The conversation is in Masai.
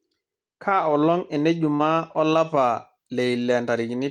kaa olong' enejumaa olapa leile ntarikini tikitam